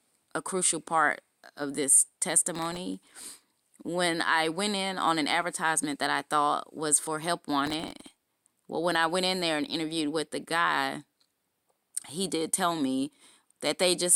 a crucial part of this testimony. When I went in on an advertisement that I thought was for help wanted well, when I went in there and interviewed with the guy, he did tell me that they just